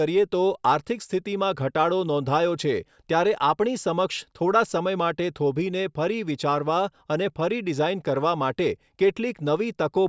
કરીએ તો આર્થિક સ્થિતિમાં ઘટાડો નોંધાયો છે ત્યારે આપણી સમક્ષ થોડા સમય માટે થોભીને ફરી વિચારવા અને ફરી ડિઝાઇન કરવા માટે કેટલીક નવી તકો